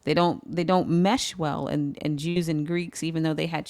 they don't they don't mesh well and and Jews and Greeks even though they had